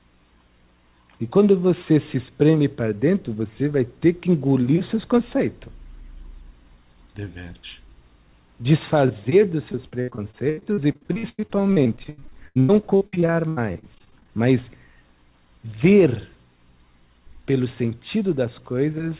E quando você se espreme para dentro, você vai ter que engolir os seus conceitos. Deverte. Desfazer dos seus preconceitos e, principalmente, não copiar mais, mas ver pelo sentido das coisas,